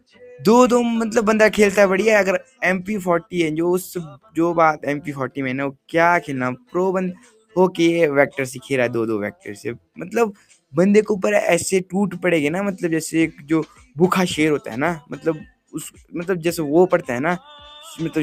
दो दो मतलब बंदा खेलता है बढ़िया अगर एम पी फोर्टी है जो उस जो बात एम पी फोर्टी में ना वो क्या खेलना प्रो बंद हो के वैक्टर से खेला दो दो वैक्टर से मतलब बंदे के ऊपर ऐसे टूट पड़ेगी ना मतलब जैसे एक जो भूखा शेर होता है ना मतलब उस मतलब जैसे वो पड़ता है ना मतलब